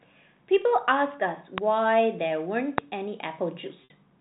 people asked us why there weren't any apple juice